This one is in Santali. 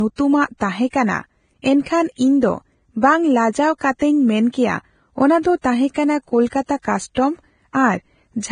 ᱧᱩᱛᱩᱢᱟᱜ ᱛᱟᱸᱦᱮ ᱠᱟᱱᱟ, ᱮᱱᱠᱷᱟᱱ ᱤᱧ ᱫᱚ ᱵᱟᱝ ᱞᱟᱡᱟᱣ ᱠᱟᱛᱮᱧ ᱢᱮᱱ ᱠᱮᱭᱟ, ᱚᱱᱟ ᱫᱚ ᱛᱟᱸᱦᱮ ᱠᱟᱱᱟ ᱠᱚᱞᱠᱟᱛᱟ ᱠᱟᱥᱴᱚᱢᱥ ᱟᱨ